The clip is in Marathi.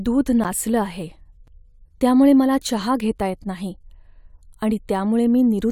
दूध नासलं आहे, त्यामुळे मला चहा घेता येत नाही आणि त्यामुळे मी